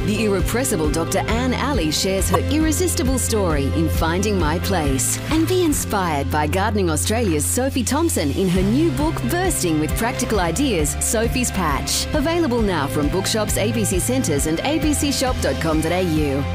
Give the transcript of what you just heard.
The irrepressible Dr. Anne Aly shares her irresistible story in Finding My Place. And be inspired by Gardening Australia's Sophie Thompson in her new book, Bursting with Practical Ideas Sophie's Patch. Available now from bookshops, ABC Centres, and abcshop.com.au.